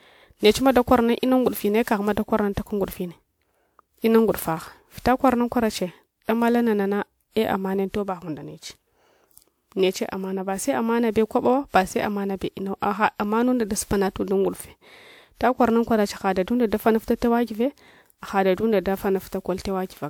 ne chma dakorna ungudufin kaghma dakornuntaka ungudufin inun gudufagha vita kwara nun kwarache damala nanana eh’ amane untobsghun nda neche neche amana base amnabe kwabawa base amana be inawa agha amanunda dasupana und ungudufe vita kwara nunkwarache agha dadunda dafanufta tawegive agha dadunda defanufta kottawigive